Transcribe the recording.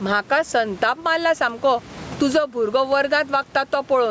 म्हाका संताप मारला सामको तुजो भुरगो वर्गांत वागता तो पळोवन.